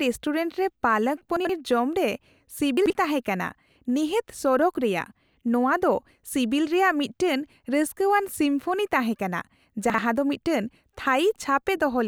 restaurant ᱨᱮ ᱯᱟᱞᱟᱠ ᱯᱚᱱᱤᱨ ᱡᱚᱢᱨᱮ ᱥᱤᱵᱤᱞ ᱛᱟᱦᱮᱸ ᱠᱟᱱᱟ ᱱᱤᱦᱟᱹᱛ ᱥᱚᱨᱚᱜ ᱨᱮᱭᱟᱜ , ᱱᱚᱶᱟ ᱫᱚ ᱥᱤᱵᱤᱞ ᱨᱮᱭᱟᱜ ᱢᱤᱫᱴᱟᱝ ᱨᱟᱹᱥᱠᱟᱹᱣᱟᱱ ᱥᱤᱢᱯᱷᱚᱱᱤ ᱛᱟᱦᱮᱸ ᱠᱟᱱᱟ ᱡᱟᱦᱟᱸᱫᱚ ᱢᱤᱫᱴᱟᱝ ᱛᱷᱟᱹᱭᱤ ᱪᱷᱟᱯᱮ ᱫᱚᱦᱚ